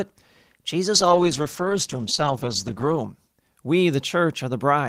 it, Jesus always refers to himself as the groom. We, the church, are the bride,